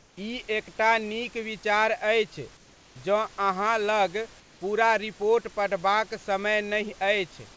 ई एकटा नीक विचार अछि जँ अहाँ लग पूरा रिपोट पढ़बाक समय नहि अछि।